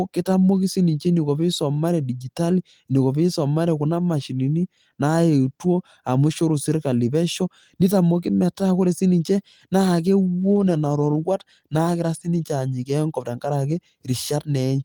keitamoki siininche eneiko peisomare dijitali, eneiko peisomare kuna mashinini naetuo amu eishoru serkali pesho, neitamoki metaa ore siininche naakewuo nena roruat nagira siininye anyikaa enkop tenkarake, rishat naa